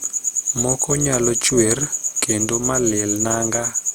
Moko nyalo chwer kendo malil nanga